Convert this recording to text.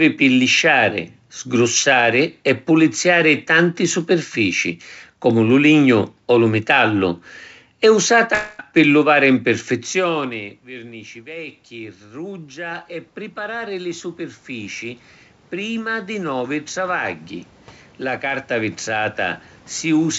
pi lisciari, sgrussari e puliziari tanti supirfici, comu lu lignu o lu mitallu. È usata pi luvari npirfizioni, virnici vecchi, ruggia, e priparari li supirfici prima di novi travagghi. La carta vitrata si usa a